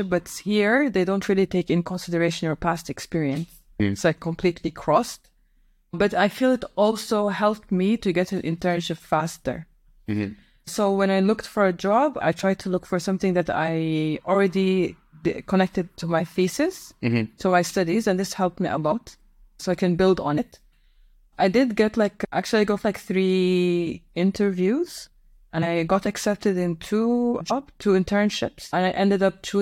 but here they don't really take in consideration your past experience mm-hmm. completely crossed but i feel it also helped me to get an internship faster mm-hmm. so when i looked for a job i tried to look for something that i already d- connected to my thesis mm-hmm. to my studies and this helped me a lot so i can build on it i did get like actually i got like three interviews and I got accepted in two job, two internships, and I ended up